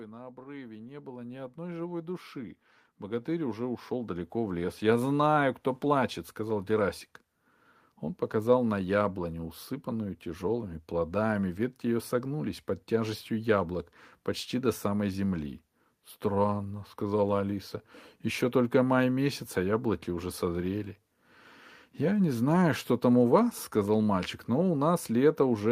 на обрыве не было ни одной живой души. Богатырь уже ушел далеко в лес. «Я знаю, кто плачет», — сказал Дерасик. Он показал на яблоню, усыпанную тяжелыми плодами. Ветки ее согнулись под тяжестью яблок почти до самой земли. «Странно», — сказала Алиса. «Еще только май месяц, а яблоки уже созрели». «Я не знаю, что там у вас», — сказал мальчик, — «но у нас лето уже